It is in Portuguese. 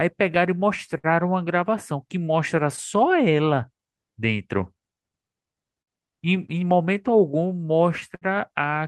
aí pegaram e mostraram uma gravação que mostra só ela dentro. Em, em momento algum mostra a